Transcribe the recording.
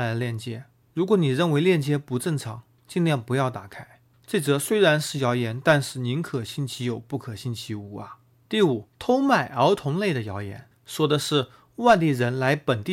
来的链接。如果你认为链接不正常，尽量不要打开。这则虽然是谣言，但是宁可信其有，不可信其无啊。第五，偷卖儿童类的谣言，说的是外地人来本地